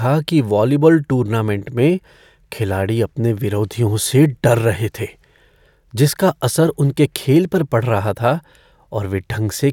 कि volleyball tournament में खिलाड़ी अपने विरोधियों से डर रहे थे जिसका असर उनके खेल पर पड़ रहा था और वे ढंग से